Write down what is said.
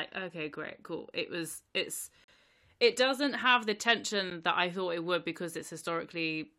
okay, great, cool. It was it's it doesn't have the tension that I thought it would because it's historically